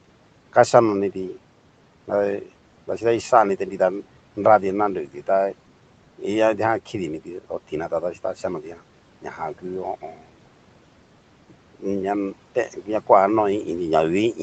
kachanoniti hay davaxhichi ta kichanniti ta nrati nanruti tá iha kitijan kidiniti, to tina tadaxhichi chiano kitijan ña jan ngu ho o on. na te na kuano i iinti na du i